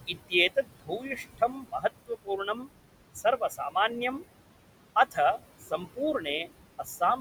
इत्येतद् भूयिष्ठं महत्त्वपूर्णं सर्वसामान्यम् अथ सम्पूर्णे